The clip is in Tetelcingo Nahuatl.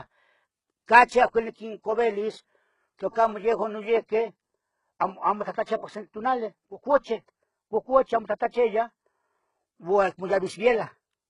cachi acmo niquincavilis tla camo yehuan noyiuqui amo tlahtlayiya para nose in tonali oc cochih oc cochi acmo tlachiya uo acmo yavi esviela